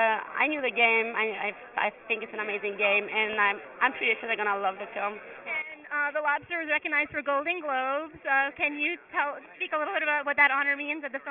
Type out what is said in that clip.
I knew the game. I, I, I, think it's an amazing game, and I'm, I'm pretty sure they're going to love the film. And uh, The Lobster was recognized for Golden Globes. Uh, can you tell speak a little bit about what that honor means, that the film